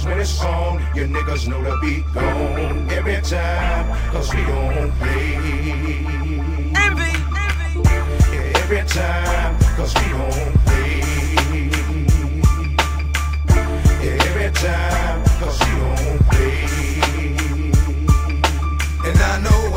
when it's on, your niggas know to be gone every time. Cause we don't play. Envy, envy. Yeah, every time, cause we don't play. Yeah, every time, cause we don't play. And I know,